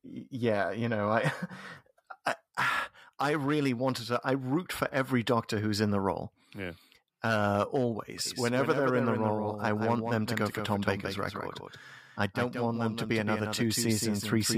yeah, you know, I I really wanted to. I root for every Doctor who's in the role. Yeah. Uh, always, whenever they're in the role, I want them to go for Tom Baker's record. I don't want them to be another two season, three